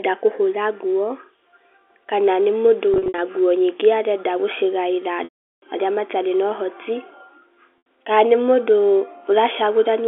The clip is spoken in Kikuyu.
kũhũra nguo, kana nĩ mũndũ wĩna nguo nyingĩ arenda gũcigaĩra arĩa matarĩ na ũhoti, kana nĩ mũndũ ũracagũrania